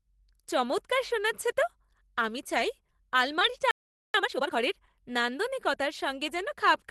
চমৎকার শোনাচ্ছে তো! আমি চাই আলমারিটা আমার শোবার ঘরের নান্দনিকতার সঙ্গে যেন খাপ